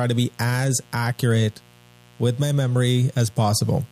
try to be as accurate with my memory as possible.